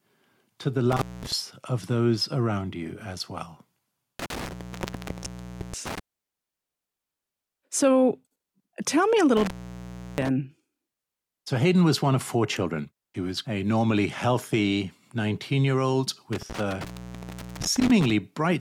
to the lives of those around you as well. So, Tell me a little Haydn. So, Haydn was one of four children. He was a normally healthy 19 year old bright